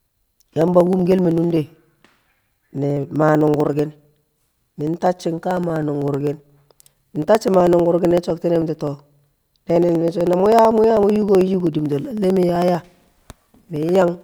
yamba wumkel me nunde ne ma nungurkin min tacci nka maa nungurkin min acci nka maa nungurkin min tacci ma nugurki ne̱ shoktine̱ mi sho to, nene me̱ sho ka mu yaa yamu yigo we yigo di mi so lallai mi yaya